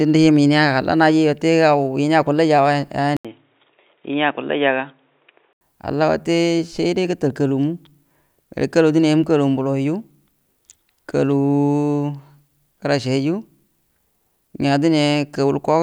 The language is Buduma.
die həm yənie ga, hall naji wute aga yənie akuallayya, yənie akullayya ga halla wute saie gətal kaluə, gəre dənay kalu him kalu mbubuwayyu, kaluu garreəyyy, gəa dənay kabulu kugu’a